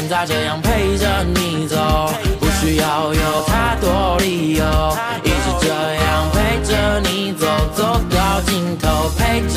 在这样陪着你走，不需要有太多理由，一直这样陪着你走，走到尽头，陪